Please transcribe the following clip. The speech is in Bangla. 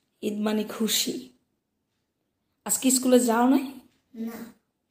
ঈদ মানে খুশি আজকে স্কুলে যাও নাই